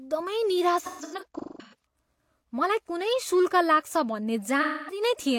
एकदमै निराशाजनक कुरा हो। मलाई कुनै शुल्क लाग्छ भन्ने नै थिएन।